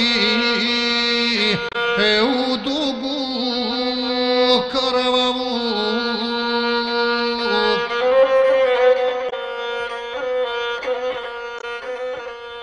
e u dugu krvavu.